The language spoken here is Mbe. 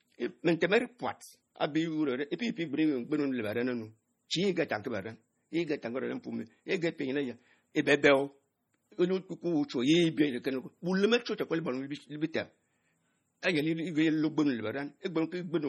Benten berie puat abey enyuyurr le beren, epie pie egbereye gbenu leberen chie yea geh tankie beren. lenphamch yes yes pie neyin ang ebebchoo, lekukleme olluwe yes bee ance ekenekwo, wuten achue che koelo bom le-betean eyele Ogbenu le beren, egbenkigbeno